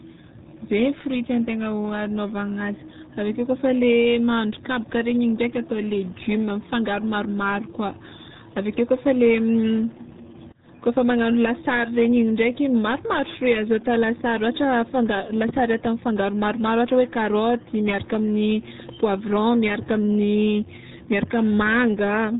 ze fruit tiantegna ho agnaovana azy aveke koa fa le mahandro kabaka regny igny ndraika atao legioma mifangaro maromaro koa, aveke koa fa le kôfa kôfa magnagno lasary regny igny ndraiky maromaro fruit azo atao lasary, ôhatra afangaro, lasary atao mifangaro maromaro ôhatra hoe karaoty miaraka amin'ny poivron miaraka amin'ny miaraka amy manga